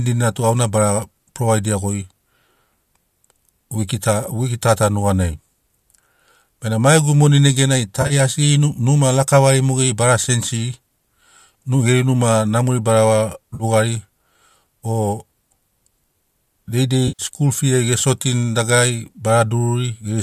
na tu au na bara provaidia goi wiki ta wiki ta ta nuganai. Bema ma gegu moni neganai tari asi geri nu uma o lakavari mogeri bara sensiri ge- geri numa namori bara vagal ugari o dei dei skul fi ai ge sotim dagarari bara dururi geri